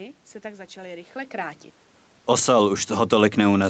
se tak začaly rychle krátit. Osel už toho tolik neunese.